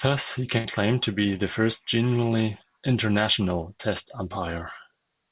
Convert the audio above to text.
Thus he can claim to be the first genuinely "international" Test umpire.